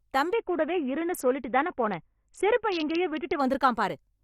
தம்பி கூடவே இருன்னு சொல்லிட்டுதான போனேன்... செருப்பை எங்கயோ விட்டுட்டு வந்துருக்கான் பாரு.